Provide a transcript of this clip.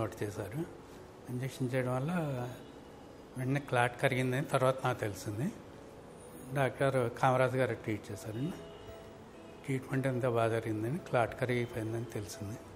note చేశారు injection చేయడం వల్ల వెంటనే క్లాట్ కరిగిందని తర్వాత నాకు తెలిసింది డాక్టర్ కామరాజ్ గారు ట్రీట్ చేశారండి ట్రీట్మెంట్ ఎంత బాగా జరిగిందని క్లాట్ కరిగిపోయిందని తెలిసింది